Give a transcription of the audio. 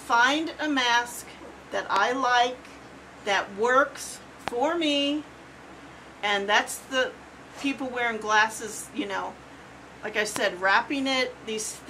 find a mask that I like, that works for me, and that's the people wearing glasses, you know, like I said, wrapping it, these